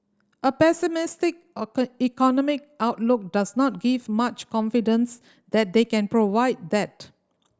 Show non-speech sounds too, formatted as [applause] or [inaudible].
a pessimistic [unintelligible] economic outlook does not give much confidence that they can provide that